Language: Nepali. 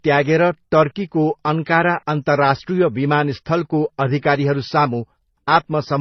त्यागेर टर्कीको अन्कारा अन्तरराष्ट्रिय विमानस्थलको अधिकारीहरूसामु आत्मसमर्पण